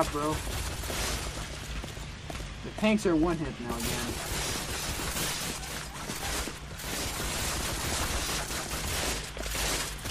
bro. The tanks are one hit now again.